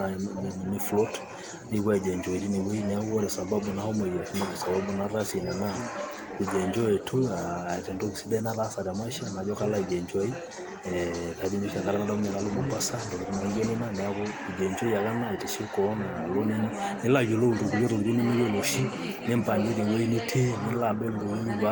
nifloat, nikipuo aaji enjoy teine wueji, neeku ewueji nashomo, aijienjoy ,entoki sidai nataasa te maisha najo kalo aiji enjoy, kelo ninye oshi enkata nalo Mombasa, neeku kujienjoy ake ena nilo adol intokitin nimiyiolo oshi ,nilo ayiolou intokitin kumok